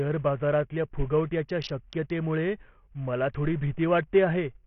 Share बाजारातल्या फुगवट्याच्या शक्यतेमुळे मला थोडी भीती वाटते आहे.